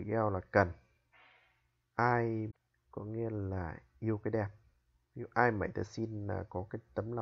eo là cần, ai có nghĩa là yêu cái đẹp ví dụ ai mẩy tờ xin là có cái tấm